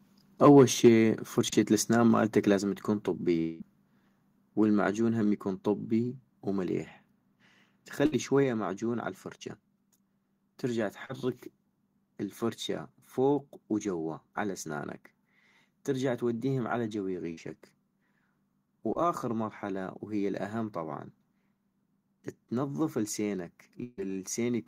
اول شي فرشة الاسنان مالتك لازم تكون طبية، والمعجون هم يكون طبي ومليح، تخلي شوية معجون عالفرجة، ترجع تحرك الفرجة فوق وجوا على سنانك، ترجع توديهم على جويغيشك، واخر شي مرحلة وهي الاهم طبعا، تنظف لسينك، لين اللسين